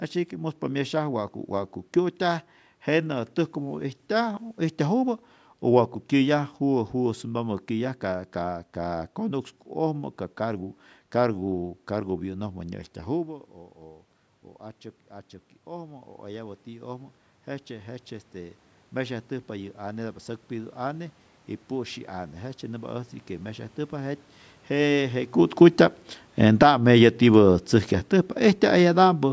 jejtzyetike muspa myesyajä wa'ku wa'ku kyu'tyaj jenä täjkojmäpä ijtyaju ijtyajupä, o wa'ku kyäyaj juwä juwä sunpamä kyäyaj ka ka ka konu'ksku'ojmä ka karku karku karku pyä'nojmä nyä'ijtyajupä, o o o atzyäk atzyäki'ojmä o eyapä tiyä'ojmä, jejtzye jejtzye este mesyajtäjpa yä aneta'p säkpitu'ane y pu'syi'ane jejtzye nämpa äjtzi que mesyajtäjpa jet, je je ku'tkutya'p nta'me yätipä tzäjkyajtäjpa ijtyaj eyata'mpä'